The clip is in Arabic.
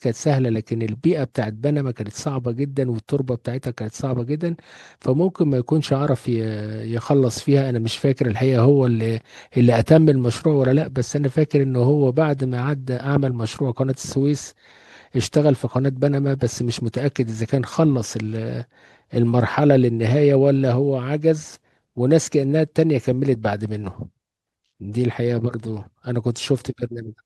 كانت سهلة لكن البيئة بتاعت بنما كانت صعبة جدا والتربة بتاعتها كانت صعبة جدا فممكن ما يكونش عرف ي- يخلص فيها انا مش فاكر الحقيقة هو اللي اللي اتم المشروع ولا لا بس انا فاكر ان هو بعد ما عدى اعمل مشروع قناة السويس اشتغل في قناة بنما بس مش متأكد اذا كان خلص ال- المرحلة للنهاية ولا هو عجز وناس كأنها التانية كملت بعد منه دي الحقيقة برضو أنا كنت شفت برنامج